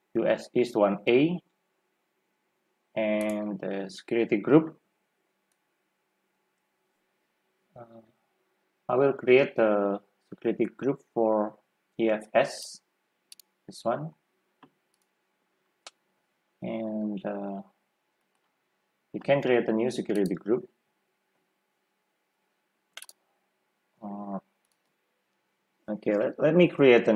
US East 1A and the security group. Uh, I will create a security group for EFS this one and uh, you can create a new security group uh, okay let, let me create a